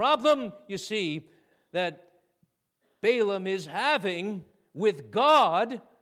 problem, you see, that Balaam is having with God